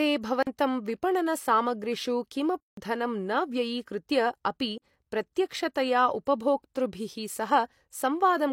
ते भवन्तं विपणनसामग्रीषु किमपि धनं न व्ययीकृत्य अपि प्रत्यक्षतया उपभोक्तृभिः सह संवादं